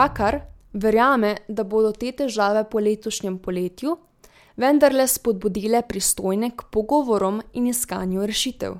Rakar verjame, da bodo te težave po letošnjem poletju vendarle spodbudile pristojne k pogovorom in iskanju rešitev.